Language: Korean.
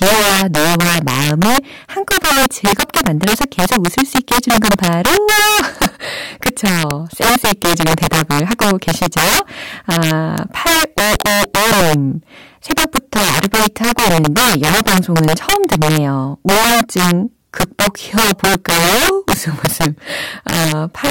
귀와 뇌와 마음을 한꺼번에 즐겁게 만들어서 계속 웃을 수 있게 해주는 건 바로 그쵸. 센스 있게 지금 대답을 하고 계시죠? 아, 8555님. 새벽부터 아르바이트 하고 있는데 영어 방송은 처음 듣네요. 울렁증 극복해 볼까요? 웃음 웃음. 아,